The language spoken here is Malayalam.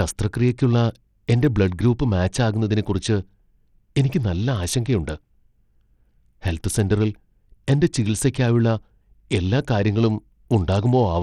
ശസ്ത്രക്രിയയ്ക്കുള്ള എന്റെ ബ്ലഡ്ഗ്രൂപ്പ് മാച്ച് ആകുന്നതിനെക്കുറിച്ച് എനിക്ക് നല്ല ആശങ്കയുണ്ട് ഹെൽത്ത് സെന്ററിൽ എന്റെ ചികിത്സയ്ക്കായുള്ള എല്ലാ കാര്യങ്ങളും ഉണ്ടാകുമോ ആവോ